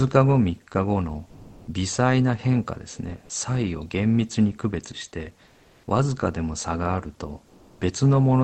日後3日後の微細な変化ですね差を厳密に区別してわずかでも差があると別のもの